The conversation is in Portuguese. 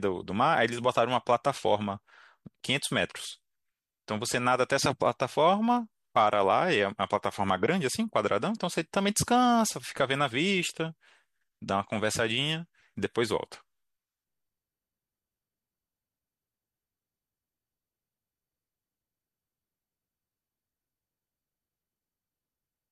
do, do mar, aí eles botaram uma plataforma 500 metros. Então você nada até essa plataforma, para lá, é uma plataforma grande assim, quadradão, então você também descansa, fica vendo a vista, dá uma conversadinha, e depois volta.